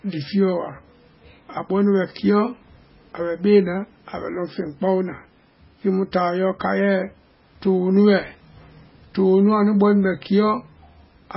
lifiyɔ wa, a bɔɛ nu bɛ kiɔ abɛ beena abɛ lɔŋ feŋ kpao na, kii taɔ yɔ kaiɛ too nú bɛ, too nu anu bɔɛ nú bɛ kiɔ